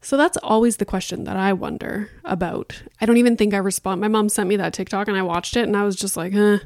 So that's always the question that I wonder about. I don't even think I respond. My mom sent me that TikTok and I watched it and I was just like, eh,